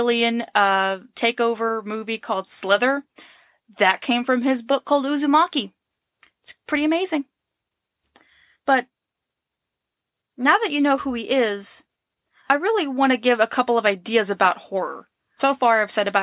alien uh, takeover movie called Slither, that came from his book called Uzumaki. It's pretty amazing. Now that you know who he is, I really want to give a couple of ideas about horror. So far, I've said about